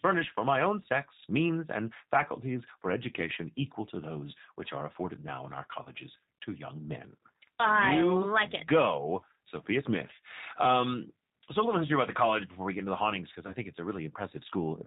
furnish for my own sex means and faculties for education equal to those which are afforded now in our colleges to young men. I you like it. Go, Sophia Smith. Um, so a little history about the college before we get into the hauntings, because think it's a really impressive school. If